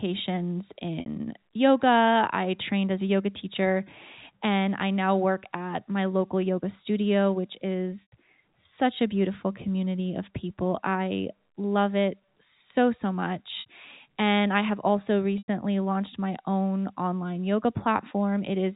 certifications in yoga. I trained as a yoga teacher, and I now work at my local yoga studio, which is such a beautiful community of people. I love it so, so much. And I have also recently launched my own online yoga platform. It is